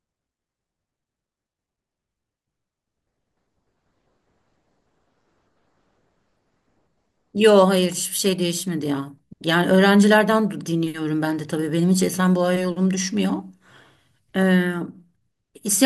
Yo hayır hiçbir şey değişmedi ya. Yani öğrencilerden du- dinliyorum ben de tabii. Benim hiç Esenboğa yolum düşmüyor. Ee, isyan